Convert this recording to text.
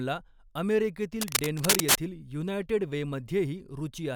अमेरिकेतील डेन्व्हर येथील युनायटेड वेमध्येही रुची